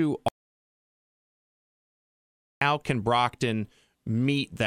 do how can Brockton meet